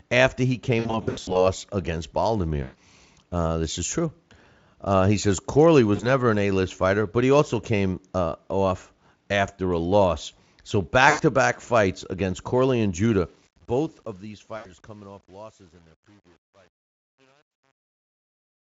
after he came off his loss against Baldomir. Uh, this is true. Uh, he says Corley was never an A-list fighter, but he also came uh, off after a loss. So back-to-back fights against Corley and Judah, both of these fighters coming off losses in their previous fights. You know that's funny. That's a